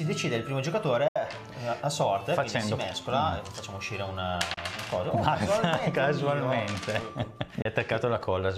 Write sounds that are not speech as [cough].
decide il primo giocatore eh, a sorte, Facendo. si mescola, mm. facciamo uscire una, una cosa. [laughs] Oh, casualmente. casualmente. Gli attaccato la colla